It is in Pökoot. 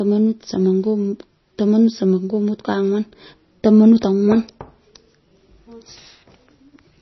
tamamut somok nyo angwan nyo angwan, tamanut angwan